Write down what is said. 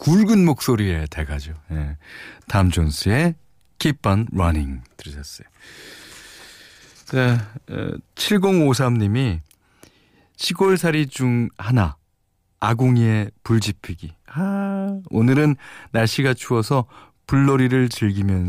굵은 목소리에 대가죠. 예. 다음 존스의 Keep on Running 들으셨어요. 네, 7053님이 시골살이 중 하나 아궁이의 불지피기. 아, 오늘은 날씨가 추워서 불놀이를 즐기면서